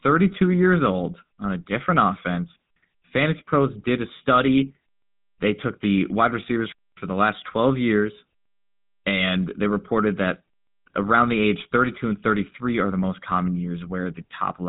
32 years old on a different offense. Fantasy Pros did a study. They took the wide receivers for the last 12 years, and they reported that around the age 32 and 33 are the most common years where the top